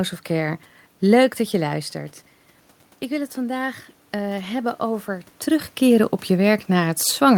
of Care. Leuk dat je luistert. Ik wil het vandaag eh, hebben over terugkeren op je werk naar het